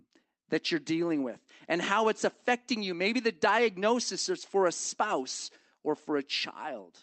that you're dealing with and how it's affecting you. Maybe the diagnosis is for a spouse or for a child.